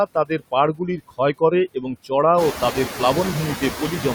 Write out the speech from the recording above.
তাদের পাড়গুলির ক্ষয় করে এবং চড়া ও তাদের প্লাবনভূমিতে পলি জমা